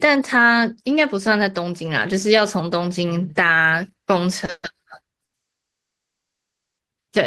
但它应该不算在东京啦，就是要从东京搭公车，